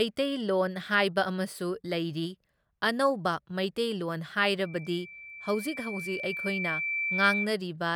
ꯃꯩꯇꯩꯂꯣꯟ ꯍꯥꯏꯕ ꯑꯃꯁꯨ ꯂꯩꯔꯤ, ꯑꯅꯧꯕ ꯃꯩꯇꯩꯂꯣꯟ ꯍꯥꯏꯔꯕꯗꯤ ꯍꯧꯖꯤꯛ ꯍꯧꯖꯤꯛ ꯑꯩꯈꯣꯏꯅ ꯉꯥꯡꯅꯔꯤꯕ